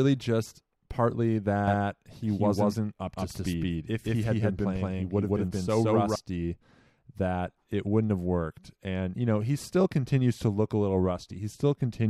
really just partly that he wasn't up to speed. If he had been playing, he would have been so rusty that it wouldn't have worked. And you know, he still continues to look a little rusty. He still continues